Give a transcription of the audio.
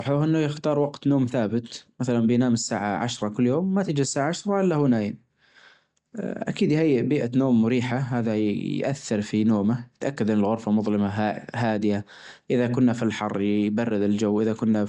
أنه يختار وقت نوم ثابت مثلا بينام الساعة عشرة كل يوم ما تجي الساعة عشرة إلا هو نايم، أكيد يهيأ بيئة نوم مريحة هذا يأثر في نومه يتأكد أن الغرفة مظلمة ها-هادية إذا كنا في الحر يبرد الجو إذا كنا